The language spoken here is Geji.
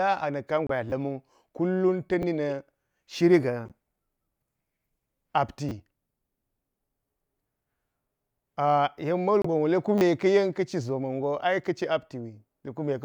a kuma kan gwe a dla̱m go kullum ta̱ni ka shiri ga̱ apti yek ma̱lgon wule kume ka̱ yen kaci ʒoma̱n go aika ci apti wi kume ka